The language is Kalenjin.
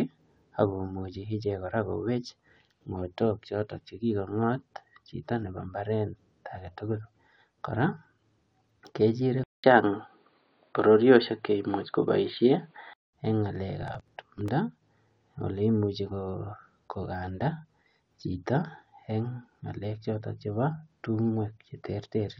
ii, akomuchi ichek kora kowech ngotok chotok che kikongot chito nebo mbaret ake tugul, kora kechirek kochang bororiosiek cheimuch koboisie eng ngalekab tumdo oleimuchi ko kanda chito eng ngalek chotok chebo tumwek che terterchin.